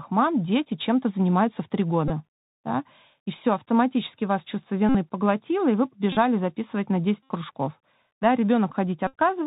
мам дети чем-то занимаются в три года. Да? и все, автоматически вас чувство вины поглотило, и вы побежали записывать на 10 кружков. Да, ребенок ходить отказывается,